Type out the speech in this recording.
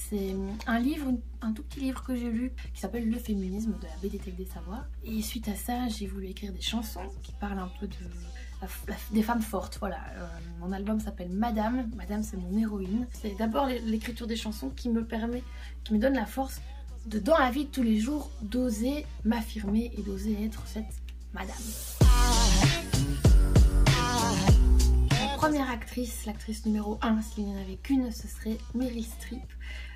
c'est euh, un livre, un tout petit livre que j'ai lu qui s'appelle Le féminisme de la BDT des Savoirs. Et suite à ça, j'ai voulu écrire des chansons qui parlent un peu de, des femmes fortes. Voilà, euh, mon album s'appelle Madame. Madame, c'est mon héroïne. C'est d'abord l'écriture des chansons qui me permet, qui me donne la force de, dans la vie de tous les jours, d'oser m'affirmer et d'oser être cette Madame. Ah, ah, première actrice, l'actrice numéro 1, s'il n'y en avait qu'une, ce serait Mary Streep,